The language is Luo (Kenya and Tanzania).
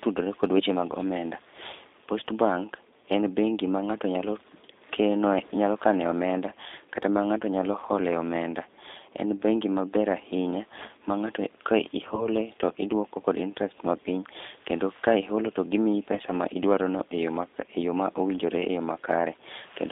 motudre kod weche mag omenda. Postbank, en bengi ma ng'ato nyalo kenoe nyalo kane omenda, kata ma ng'ato nyalo hole omenda. En bengi maber ahinya, ma ng'ato ka ihole to iduoko kod interest mapiny, kendo ka iholo to gimiyi pesa ma idwarono e yo ma e yo ma owinjore eyo makare kendo